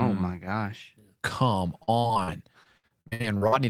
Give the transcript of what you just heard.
mm. my gosh. Come on. Man, Rodney